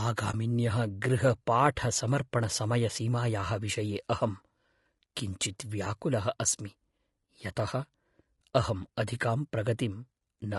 आगामिन्यः गृहपाठसमर्पणसमयसीमायाः विषये अहं किञ्चिद् व्याकुलः अस्मि, यतः अहम् अधिकां प्रगतिं न